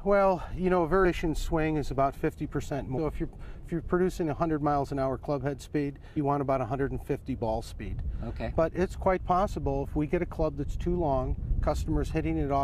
Well, you know, a very efficient swing is about 50% more. So if you're if you're producing 100 miles an hour club head speed, you want about 150 ball speed. Okay. But it's quite possible if we get a club that's too long, customers hitting it off